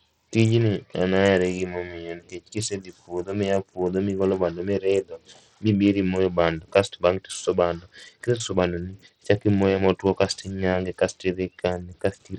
Tijni an ahere gi gimomiyo nikech kisedhi puodho miya puodho migolo bando miridho mibiro imoyo bando kaso bang' suso bando. Kisesuso bando ni ichak imoye motuo, kasto inyange kasto idhi ikane, kasto